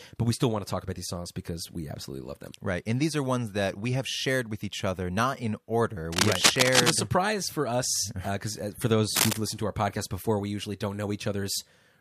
But we still want to talk about these songs because we absolutely love them. Right. And these are ones that we have shared with each other, not in order. We right. have shared. So the surprise for us, because uh, uh, for those who've listened to our podcast before, we usually don't know each other's